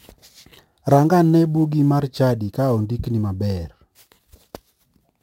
Rang ane bugi mar chadi ka ondikni maber.